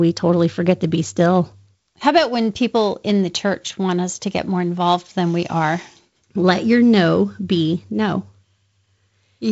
we totally forget to be still. How about when people in the church want us to get more involved than we are? Let your no be no.